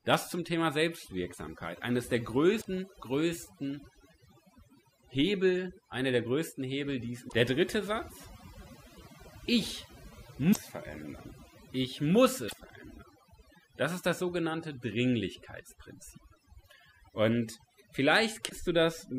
Das zum Thema Selbstwirksamkeit. Eines der größten, größten Hebel, einer der größten Hebel, die es Der dritte Satz. Ich muss es verändern. Ich muss verändern. Das ist das sogenannte Dringlichkeitsprinzip. Und vielleicht kennst du das, wir